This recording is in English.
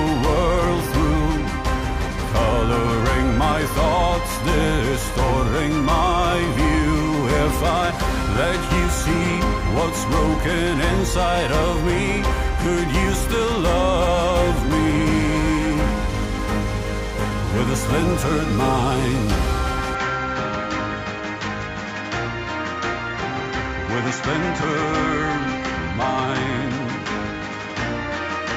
world through Coloring my thoughts, distorting my view If I let you see what's broken inside of me Could you still love me? with a splintered mind. With a splintered mind.